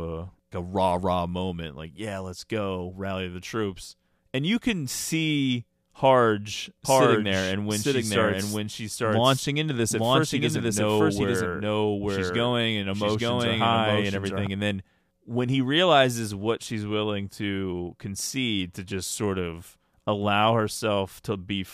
a, a rah rah moment, like yeah, let's go rally the troops, and you can see Harge sitting there, and when she starts launching into this, at first he doesn't know where she's going, and emotions are high and everything, and then when he realizes what she's willing to concede to just sort of allow herself to be